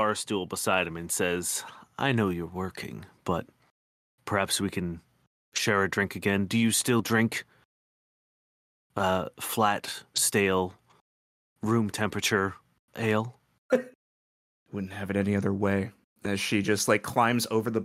bar stool beside him and says, "I know you're working, but perhaps we can share a drink again. Do you still drink? Uh, flat, stale, room temperature ale." Wouldn't have it any other way. As she just like climbs over the